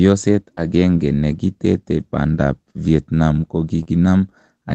chepyoseet agenge negitete pandap Vietnam ko koginam